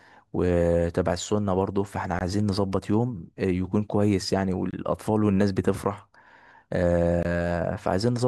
وتبع السنة برضو فاحنا عايزين نظبط يوم آه، يكون كويس يعني والأطفال والناس بتفرح آه، فعايزين